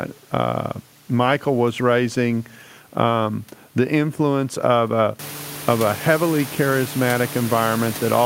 uh, Michael was raising um, the influence of a of a heavily charismatic environment that